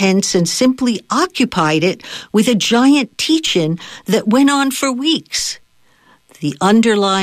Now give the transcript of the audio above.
tents and simply occupied it with a giant teach in that went on for weeks. The underlying